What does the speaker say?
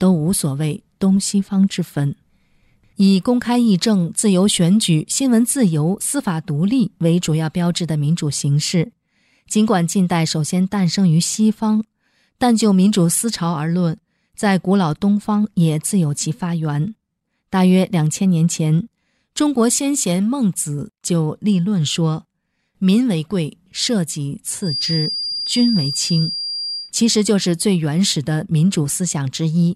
都无所谓东西方之分，以公开议政、自由选举、新闻自由、司法独立为主要标志的民主形式，尽管近代首先诞生于西方，但就民主思潮而论，在古老东方也自有其发源。大约两千年前，中国先贤孟子就立论说：“民为贵，社稷次之，君为轻。”其实就是最原始的民主思想之一。